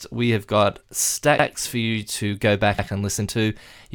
We have got stacks for you to go back and listen to. You